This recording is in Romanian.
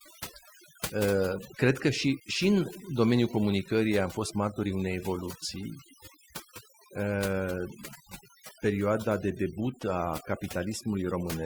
cred că și, și în domeniul comunicării am fost martorii unei evoluții. Perioada de debut a capitalismului românesc